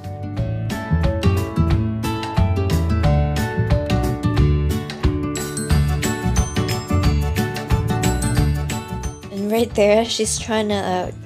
And right there, she's trying to uh,